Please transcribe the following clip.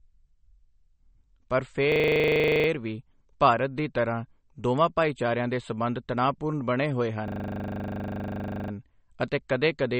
ਪਰ ਫਿਰ ਵੀ, ਭਾਰਤ ਦੀ ਤਰ੍ਹਾਂ, ਦੋਵਾਂ ਭਾਈਚਾਰਿਆਂ ਦੇ ਸਬੰਧ ਤਣਾਅਪੂਰਨ ਬਣੇ ਹੋਏ ਹਨ ਅਤੇ ਕਦੇ ਕਦੇ